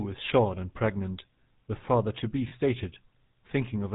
is short and pregnant", the father-to-be stated, thinking of a